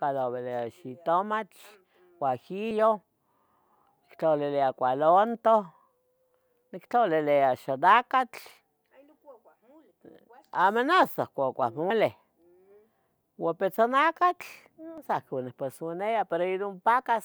itlaleleya xitomatl, huajillo, nictlalileya colantoh, nictlaleleya xonacatl, amo noso cuapohmoleh. Uan pitzonacatl non sa ihco nic nicposoneya, pero inon paca uan